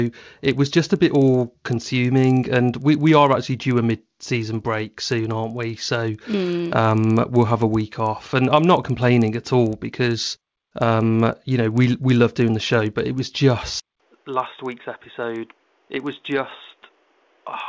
it was just a bit all consuming. And we, we are actually due a mid season break soon, aren't we? So mm. um, we'll have a week off. And I'm not complaining at all because, um, you know, we, we love doing the show, but it was just last week's episode. It was just Oh,